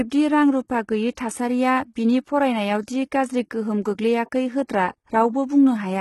बिब्दि रां रूपा गैयै थासारिया बिनि फरायनायावदि गाज्रि गोहोम गोग्लैयाखै होत्रा रावबो बुंनो हाया.